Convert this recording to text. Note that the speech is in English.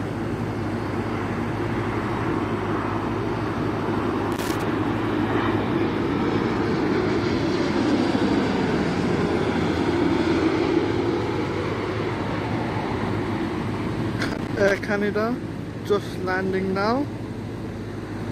Air uh, Canada just landing now